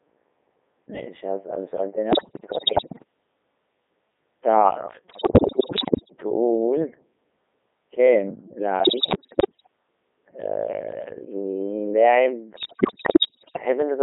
ماشي هسأل سؤال تاني اهو سؤال تاني تعرف تقول تقول كام لعيب آه لاعب تحب انت